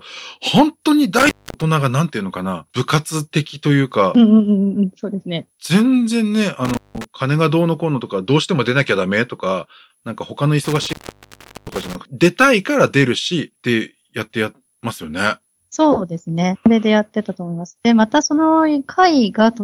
本当に大人がなんていうのかな、部活的というか、うんうんうん、そうですね。全然ね、あ金がどうのこうのとか、どうしても出なきゃダメとか、なんか他の忙なく、出たいから出るしってやってやますよね。そうですね。それでやってたと思います。で、またその会がと